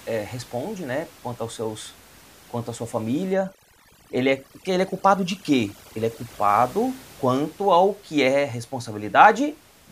é, responde, né, quanto aos seus, quanto à sua família. Ele é, ele é culpado de quê? Ele é culpado quanto ao que é responsabilidade